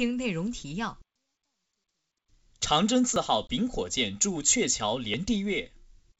听内容提要：长征四号丙火箭助鹊桥连地月；